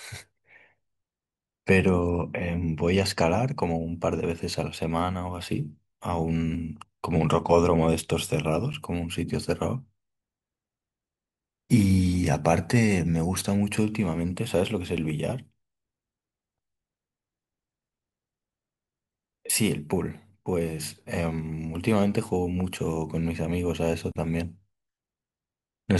pero em, voy a escalar como un par de veces a la semana o así, a un, como un rocódromo de estos cerrados, como un sitio cerrado. Y aparte me gusta mucho últimamente, ¿sabes lo que es el billar? Sí, el pool. Pues em, últimamente juego mucho con mis amigos a eso también. No